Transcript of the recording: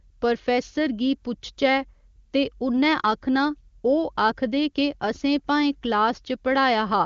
professor गी पुच्छचै ते उ'न्नै आखना ओह् आखदे के असें भाऐं क्लास च पढ़ाया हा